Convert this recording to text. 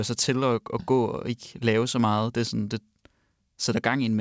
sig til at, at gå og ikke lave så meget, det, er sådan, det sætter gang i en